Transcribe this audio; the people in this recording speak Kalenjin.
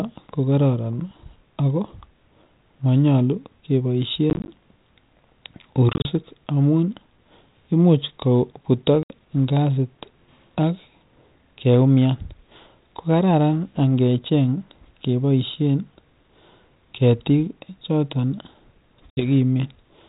ko karoron ago manyolu keboisien urusik amun imuch kobutok ngazit ak keumian ko Kararan angechob keboisien ketik choton kimen